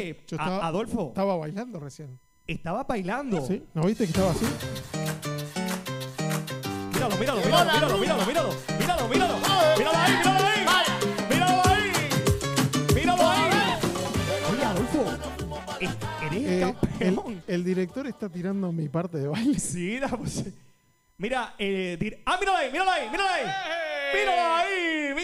Oye, Adolfo, Estaba bailando recién. estaba bailando. ¿Sí? ¿No viste que estaba así? Míralo, míralo, míralo, míralo, míralo, míralo, míralo, míralo. Míralo ahí, míralo ahí. Míralo ahí. Míralo ahí. Oye, Adolfo, eres eh, el campeón. el director está tirando mi parte de baile. Sí, la pues, Mira, eh, dir- ah, míralo ahí, míralo ahí, míralo ahí. Eh, eh, ¡Míralo ahí!